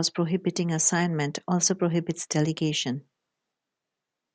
prohibiting assignment also prohibits delegation.